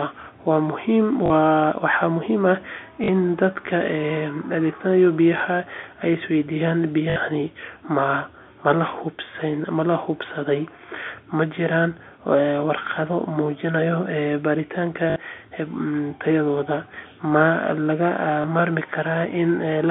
ah. Waxaa muhiim ah in dadka adeegsanaya biyahaas ay isweydiiyaan: biyahani ma la hubsaday? Ma jiraan warqado muujinaya baaritaanka tayadooda? Waxaa lagama maarmaan ah in la